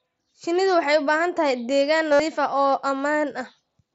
Shinnidu waxay u baahan tahay deegaan nadiif ah oo ammaan ah.